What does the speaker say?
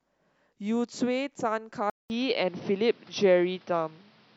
Yu Zhuye Tan Kah Kee and Philip Jeyaretnam